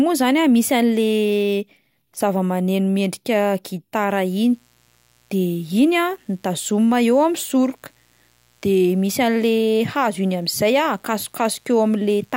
moa zany a misy an'le zava-maneno miendrika gitara iny, de iny a no tazomina eo amin'ny soroka, de misy an'le hazo iny amin'izay akasokasoka eo amin'le